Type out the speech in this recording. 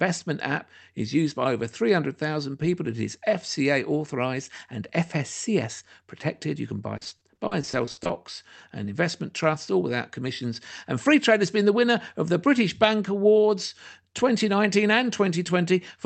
investment app is used by over 300,000 people. It is FCA authorized and FSCS protected. You can buy buy and sell stocks and investment trusts, all without commissions. And Freetrade has been the winner of the British Bank Awards 2019 and 2020 for